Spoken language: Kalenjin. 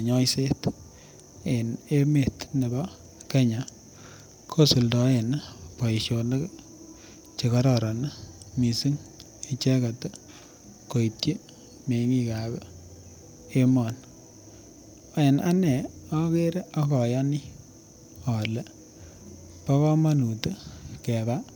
konyoiset en emet nebo Kenya kosuldoen boishonik chekororon mising icheket koityi mengikab emoni, en anee okere ak oyoni olee bo komonut keba